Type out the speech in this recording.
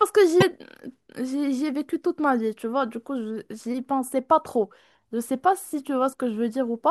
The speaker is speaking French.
parce que j'y vivais, j'y j'y ai vécu toute ma vie, tu vois, du coup, je- j'y pensais pas trop. Je sais pas si tu vois ce que je veux dire ou pas,